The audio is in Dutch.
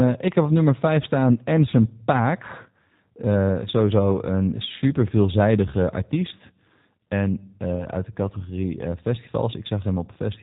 ik heb op nummer 5 staan Ernst Paak. sowieso een super veelzijdige artiest. En uit de categorie festivals. Ik zag hem op